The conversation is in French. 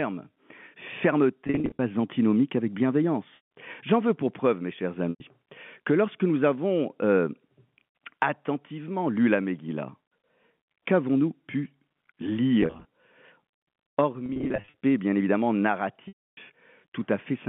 Fermeté n'est pas antinomique avec bienveillance. J'en veux pour preuve, mes chers amis, que lorsque nous avons euh, attentivement lu la Megillah, qu'avons-nous pu lire Hormis l'aspect, bien évidemment, narratif, tout à fait